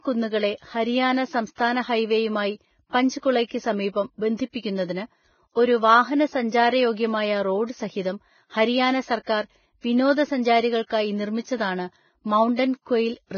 കുന്നുകളെ ഹരിയാന സംസ്ഥാന ഹൈവേയുമായി പഞ്ച്കുളയ്ക്ക് സമീപം ബന്ധിപ്പിക്കുന്നതിന് ഒരു വാഹനസഞ്ചാരയോഗ്യമായ റോഡ് സഹിതം ഹരിയാന സർക്കാർ വിനോദസഞ്ചാരികൾക്കായി നിർമ്മിച്ചതാണ് മൗണ്ടൻ ക്വയിൽ